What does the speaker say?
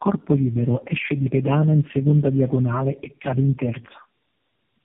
corpo libero esce di pedana in seconda diagonale e cade in terza.